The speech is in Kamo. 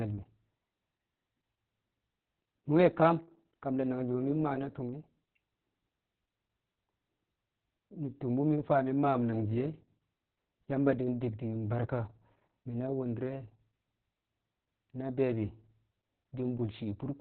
me̱. Mi̱ we̱ kaam kam ne̱ nangji̱ mi̱ mmaa na tṵm, tṵm wṵ faa mi̱ mmaam nangji̱ e̱ Yamba di̱ di̱kti̱n yṵm barka mi̱ na wṵndi̱re̱ na be̱e̱bi̱ di̱ bṵl shii burkuum,